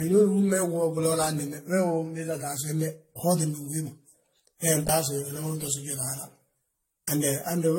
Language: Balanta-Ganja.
we winooni húrim be, woo gilor handdeme wee wi unbiiŧa taasí wembe, hottindi ngi wi ma. Wee ntaasi wi, winan to sujurri, hala, hande